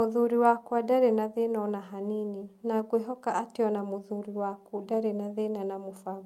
Mũthuri wakwa ndarĩ na thĩna o na hanini, na ngwĩhoka atĩ o na mũthuri waku ndarĩ na thĩna na mũbango